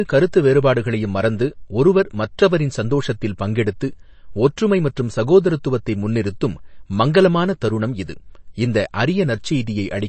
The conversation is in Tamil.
கருத்து வேறுபாடுகளையும் மறந்து, ஒருவர் மற்றவரின் சந்தோஷத்தில் பங்கெடுத்து, ஒற்றுமை மற்றும் சகோதரத்துவத்தை முன்னிறுத்தும் மங்கலமான தருணம் இது, இந்த அரியநற் செய்தியை